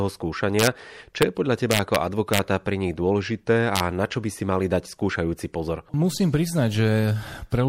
skúšania. Čo je podľa teba ako advokáta pri nich dôležité a na čo by si mali dať skúšajúci pozor? Musím priznať, že